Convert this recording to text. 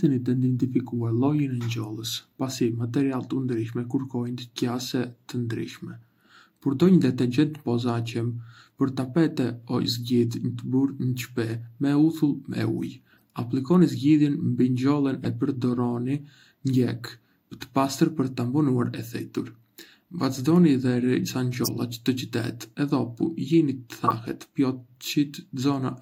Nisëni të identifikuar llojin e njollës, pasi materiale të ndryshme kërkojndë qasje të ndryshme. Përdor një detergjent të posaçëm për tapete o një zgjidhje të bërë ndë shtëpi me uthull e ujë. Aplikoni zgjidhjen mbi njollën e përdorni një leckë të pastër për të tamponuar e thithur. Vazhdoni deri sa njolla të zhtët e dhopu lërini të thahet plotësisht zona